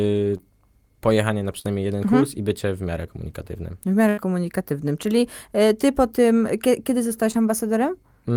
y, pojechanie na przynajmniej jeden mhm. kurs i bycie w miarę komunikatywnym. W miarę komunikatywnym, czyli e, ty po tym, kiedy zostałeś ambasadorem?